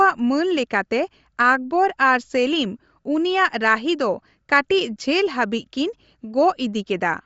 ᱢᱟᱹᱱ ᱞᱮᱠᱟᱛᱮ ᱟᱠᱵᱚᱨ ᱟᱨ ᱥᱮᱞᱤᱢ ᱩᱱᱤᱭᱟᱜ ᱨᱟᱹᱦᱤ ᱫᱚ ᱠᱟᱹᱴᱤᱡ ᱡᱷᱟᱹᱞ ᱦᱟᱹᱵᱤᱡ ᱠᱤᱱ ᱜᱚᱜ ᱤᱫᱤ ᱠᱮᱫᱟ ᱾